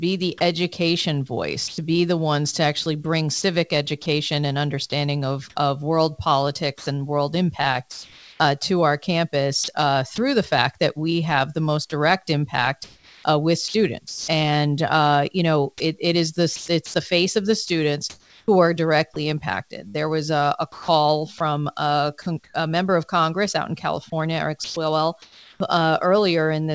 be the education voice, to be the ones to actually bring civic education and understanding of of world politics and world impact uh, to our campus uh, through the fact that we have the most direct impact uh, with students, and uh, you know it, it is this it's the face of the students who are directly impacted. There was a, a call from a, con- a, member of Congress out in California, Eric Swalwell, uh, earlier in